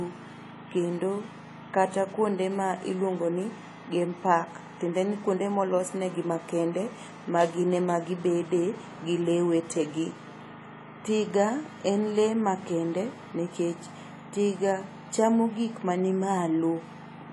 kendo kata kuonde mailuongoni game park tiendeni kuonde molosnegi makende ma gine magibede gi lee wetegi. Tiga en lee makende nekech tiga chamo gik mani malo